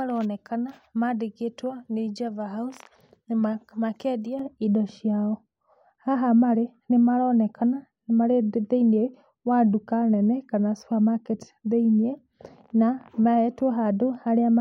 maronekana mandĩkĩtwo nĩ Jeva House, na makendia indo ciao. Haha marĩ nĩ maronekana marĩ thĩiniĩ wa nduka nene, kana supermarket thĩiniĩ, na mahetwo handũ harĩa